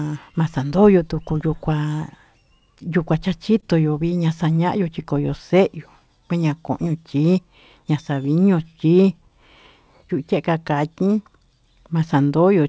sandoyo tuku yukua yukua chachitoyo vi ña saña'yo chi koyo se'yo kueña ko nuchi yu'u tyi'eka katyi ma sandoyo